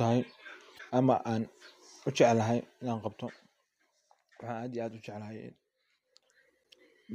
tahay ama ay muhim u tahay inan qabto. Waxa aan aad iyo aad u jeclahay inan